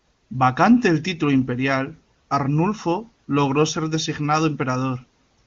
Vacante el título imperial, Arnulfo logró ser designado emperador.